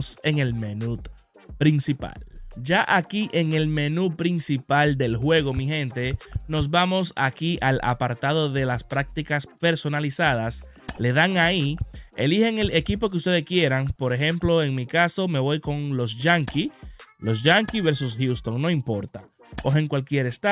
en el menú principal. Ya aquí en el menú principal del juego, mi gente, nos vamos aquí al apartado de las prácticas personalizadas. Le dan ahí, eligen el equipo que ustedes quieran. Por ejemplo, en mi caso me voy con los Yankees. Los Yankees versus Houston, no importa en cualquier estadio,